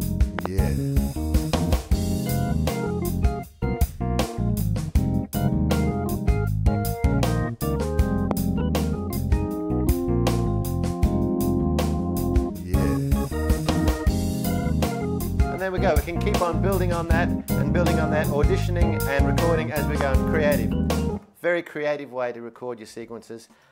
Yeah. can keep on building on that and building on that, auditioning and recording as we're going creative. Very creative way to record your sequences